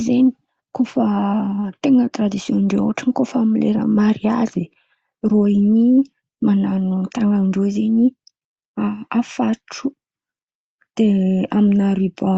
zen̈y, koa fa ten̈a tradision-drô ohatra koa fa lera mariage rô in̈y man̈ano, tan̈an-drô zen̈y afatotro de amin'ny a- riban